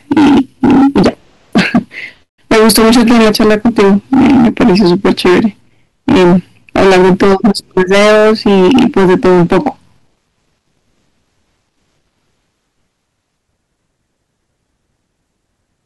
Y, y, y ya. Me gustó mucho tener la charla contigo, me, me pareció súper chévere em, hablar de todos nuestros deseos y, y pues de todo un poco.